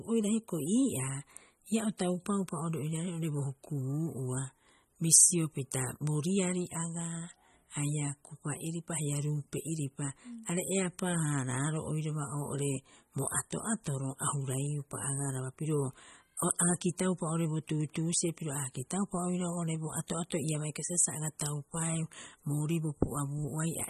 oira hioko'i ii'aa ia o taupaupa oo'ore oiraarei bo hukubuu ua, bisio pita bo riari agaa haia kupa'iripa haia ruupe'iripa are eapaa- hararaaroo oiraba oo'ore bo ato'atoro a huraiupa agaraba piro aga- aga kitaupa oo'ore bo tuutuusi'e piro aga kitaupa oirau oo'ore bo ato'ato ia baikasiba sa aga taupaeu boorii bo pu'abuu'uai a